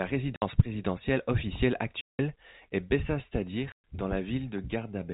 résidence présidentielle officielle actuelle est Bessastaðir, dans la ville de Garðabær.